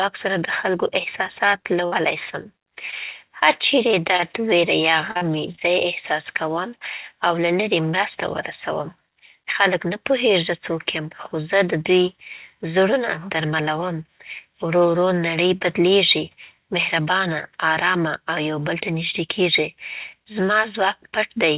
ځواک سره د خلکو احساسات لولای سم. هر چیرې چې درد، ویره یا غم وي، زه یې احساس کوم او له لرې مرسته ور رسوم. خلک نه پوهېږي زه څوک یم، خو زه د دوی زړونه درملوم. ورو ورو نړۍ بدلېږي، مهربانه، ارامه، او یو بل ته نږدې کېږي. زما ځواک پټ دی،